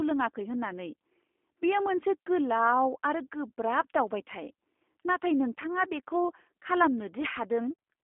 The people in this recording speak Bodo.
लोङाखै होन्नानै! बेयो मोनसे गोलाव आरो गोब्राब दावबायथाय, नाथाय नोंथाङा बेखौ खालामनो दि हादों,